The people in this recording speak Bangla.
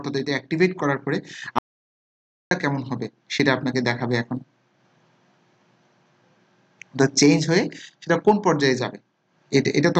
অর্থাৎ এটা অ্যাক্টিভেট করার পরে কেমন হবে সেটা আপনাকে দেখাবে এখন এটা চেঞ্জ হয়ে সেটা কোন পর্যায়ে যাবে এটা এটা